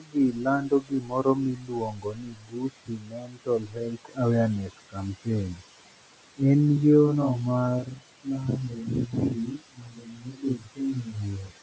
lando gimoro miluongo ni 'Gusii mental health awareness Campaign'. En yono mar lando gigi mondo omi obed kong'eyo